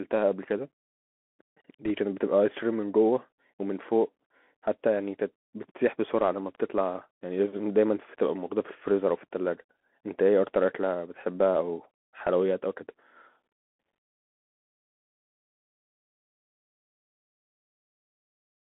كلتها قبل كده دي كانت بتبقى ايس كريم من جوه ومن فوق حتى يعني كانت بتسيح بسرعة لما بتطلع يعني لازم دايما في- تبقى موجودة في الفريزر أو في التلاجة انت ايه أكتر أكلة بتحبها أو حلويات أو كده